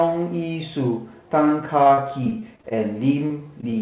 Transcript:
Leong Yee Soo Tan Kah Kee and Lim Lee